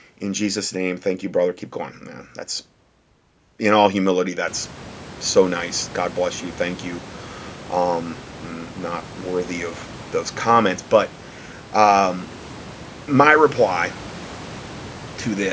In Jesus' name, thank you, brother. Keep going. that's in all humility. That's so nice. God bless you. Thank you. Um, not worthy of those comments, but um, my reply to